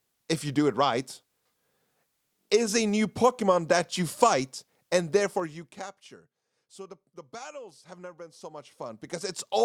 if you do it right, is a new Pokemon that you fight and therefore you capture. So the, the battles have never been so much fun because it's